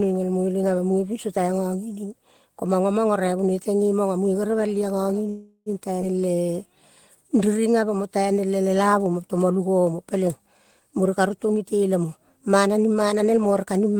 ngel muelave munge binso tai ngangining. Ko manga, manga raivonoi teng nge manga munge gerel balia ngangining tai neng le riring ave mo taineng le lelavu mo tomalu gomo. Peleng mure ka rutong iteluele mo. Mana nimana nelmo ere kanim